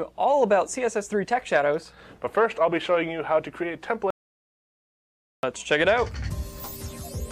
all about CSS3 Text Shadows. But first, I'll be showing you how to create templates Let's check it out.